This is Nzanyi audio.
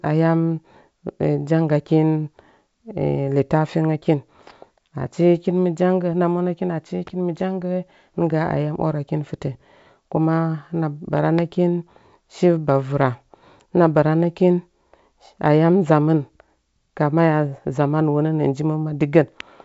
ayan jan-ngakin littafe ngəkin achi hɨkin mɨ jan ggə hɨnəa monəkin achi hɨkin mɨ jannggə nɨngga’a ayam warakin fɨtə kuma hɨna baranəkin shi bavɨra hɨn baranəkin ayau nzamɨn ka maya zamanuwənənə nə njiiməm adigən